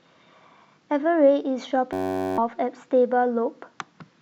Everette IS dropping off At Stable Loop